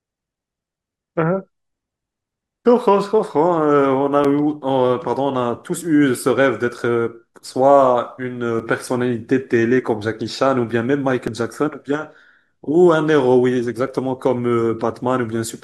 hein. Je comprends, je comprends. Euh, on a eu, euh, pardon, on a tous eu ce rêve d'être euh, soit une personnalité de télé comme Jackie Chan ou bien même Michael Jackson ou bien ou un héros, oui, exactement comme euh, Batman ou bien